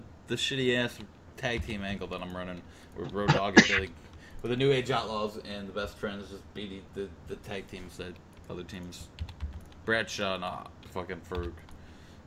the shitty ass tag team angle that I'm running with Road Dog and Billy, with the New Age Outlaws and the best friends just beating the, the tag teams that other teams. Bradshaw, and uh, fucking Ferg.